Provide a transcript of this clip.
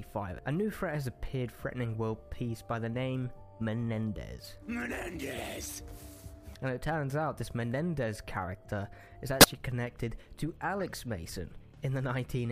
A new threat has appeared threatening world peace by the name Menendez. Menendez! And it turns out this Menendez character is actually connected to Alex Mason in the